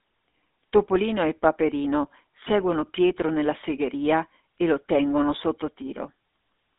Topolino e Paperino seguono Pietro nella segheria e lo tengono sotto tiro.